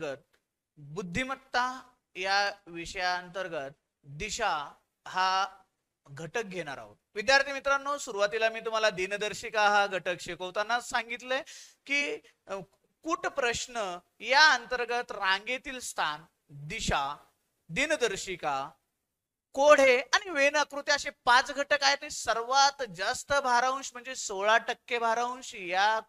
अंतर्गत बुद्धिमत्ता या विषयाअंतर्गत दिशा हा घटक घेणार आहोत विद्यार्थी मित्रांनो सुरुवातीला मी तुम्हाला दिनदर्शिका हा घटक शिकवताना सांगितले की कुट प्रश्न या अंतर्गत रांगेतील स्थान दिशा दिनदर्शिका कोढे आणि वेन आकृती असे पाच घटक आहेत सर्वात जास्त भारांश म्हणजे सोळा टक्के भारांश या